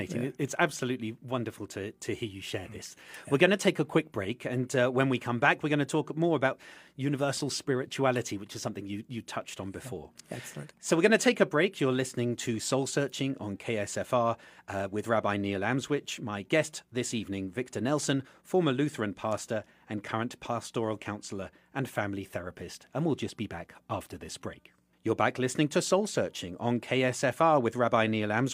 Yeah. It's absolutely wonderful to, to hear you share this. Yeah. We're going to take a quick break. And uh, when we come back, we're going to talk more about universal spirituality, which is something you, you touched on before. Yeah. Excellent. So we're going to take a break. You're listening to Soul Searching on KSFR uh, with Rabbi Neil Amswych, my guest this evening, Victor Nelson, former Lutheran pastor and current pastoral counselor and family therapist. And we'll just be back after this break. You're back listening to Soul Searching on KSFR with Rabbi Neil